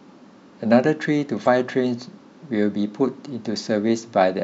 another three to five trains will be put into service by the